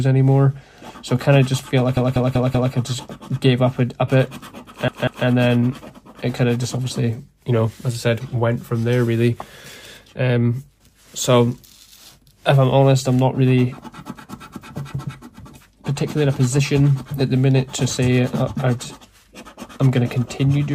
anymore, so I kind of just feel like I just gave up a, a bit, and then it kind of just obviously, you know, as I said, went from there really. Um, so if I'm honest, I'm not really particularly in a position at the minute to say uh, i am going to continue doing